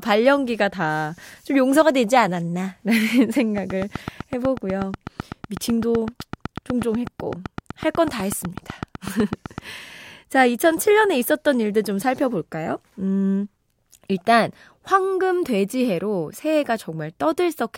발령기가 다 좀 용서가 되지 않았나 라는 생각을 해보고요. 미팅도 종종 했고 할 건 다 했습니다. 자, 2007년에 있었던 일들 좀 살펴볼까요? 음. 일단 황금 돼지해로 새해가 정말